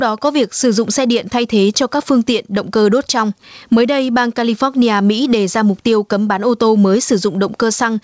đó có việc sử dụng xe điện thay thế cho các phương tiện động cơ đốt trong. Mới đây, bang California, Mỹ đề ra mục tiêu cấm bán ô tô mới sử dụng động cơ xăng